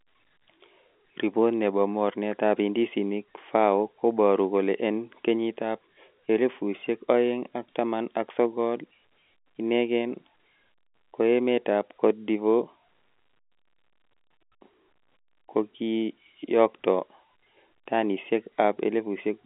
Ripot nebo mornetab indisinik FAO, koboru kole en kenyitab elfusiek oeng ak taman ak sogol ineken, ko emetab Cote d' Ivore ko kiyokto tanisiek ab elfusiek